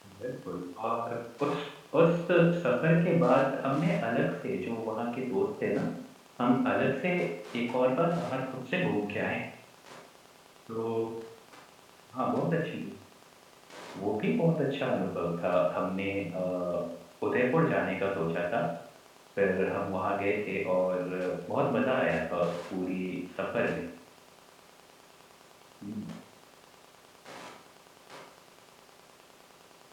बिल्कुल और उस उस सफर के बाद हमने अलग से जो वहाँ के दोस्त थे ना हम अलग से एक और बार बाहर खुद से घूम के आए तो हाँ बहुत अच्छी वो भी बहुत अच्छा अनुभव था हमने अ, उदयपुर जाने का सोचा था फिर हम वहाँ गए थे और बहुत मज़ा आया था उस पूरी सफ़र में हम्म।